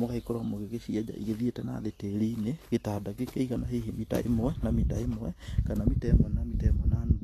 mũgagĩkorwo mũgĩgĩcienja igĩthiĩte na thĩ tĩrinĩ; gĩtanda gĩkĩigana hihi meter ĩmwe na meter ĩmwe, kana meter ĩmwe na meter ĩmwe na nuthu.